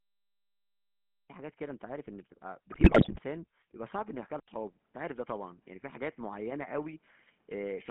حاجات كده انت عارف ان بتبقى بتيجي مع الانسان بيبقى صعب انه يحكيها لاصحابه انت عارف ده طبعا يعني في حاجات معينه قوي آه،